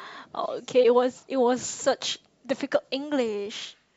oh okay it was it was such difficult English